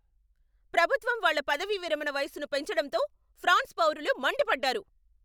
ప్రభుత్వం వాళ్ళ పదవీవిరమణ వయసును పెంచడంతో ఫ్రాన్స్ పౌరులు మండిపడ్డారు.